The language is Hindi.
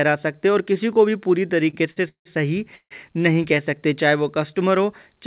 ठहरा सकते और किसी को भी पूरी तरीके से सही नहीं कह सकते चाहे वो कस्टमर हो